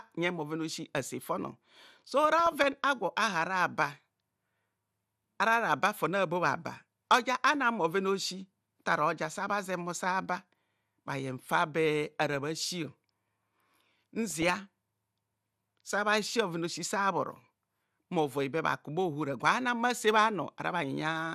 nyen bhoven a'osi ase fon sora bhoven agwo hara ba arara ba fon a'bo bha ba oja ana bhoven a'osi ntoroja sabha ze mo bhaba bbaye fabe ara bhasio nzia sa bha ka bha hora gwa na bhase monor ara bhanye yia